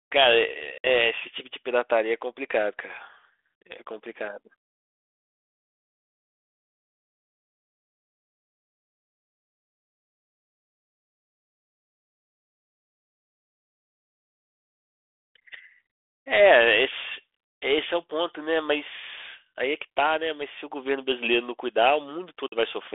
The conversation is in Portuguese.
Cara, é- é, esse tipo de pirataria é complicado, cara. É complicado. É, esse, esse é o ponto, né? Mas aí é que tá, né? Mas se o governo brasileiro não cuidar, o mundo todo vai sofrer,